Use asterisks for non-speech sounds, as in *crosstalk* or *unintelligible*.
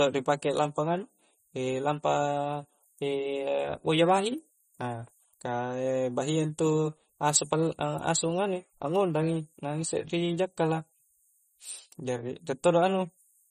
todo ripake lampa anu *hesitation* lampa *hesitation* abboja bahi, *hesitation* ka bahia intu asu pa *unintelligible* angondang i na ngissek ri jakkala, jari riek todo anu